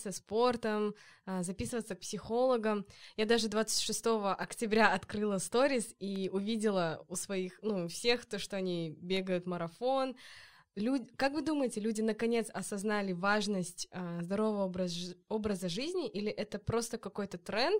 спортом, а, записываться к психологам. Я даже 26 октября открыла сторис и увидела у своих, ну, всех то, что они бегают марафон. Люди, как вы думаете, люди наконец осознали важность а, здорового образ, образа жизни или это просто какой-то тренд,